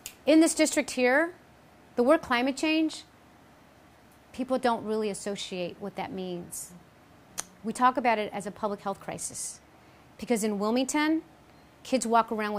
In this district here, the word climate change, people don't really associate what that means. We talk about it as a public health crisis because in Wilmington, kids walk around